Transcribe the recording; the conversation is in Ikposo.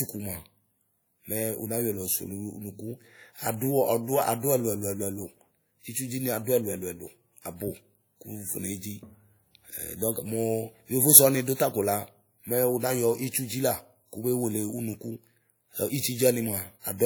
tsukuma, mɛ unayɔɛ lao suwu unuku. Adu ɔdu aduɛlʋɛlʋɛlʋɛlʋ, itsudzi mi adu ɛlʋɛlʋɛlʋ Abu kuwufɔnedzi; ɛdɔk muu yovosuwani du takɔla. mɛ unayɔ itsudzi la kube wele unuku ɣ itsudziani mua adu